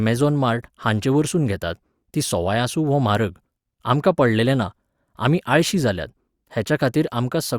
Amazon mart हांचेवरसून घेतात, तीं सोवाय आसूं वो म्हारग, आमकां पडलेलें ना, आमी आळशी जाल्यांत, हेच्याखातीर आमकां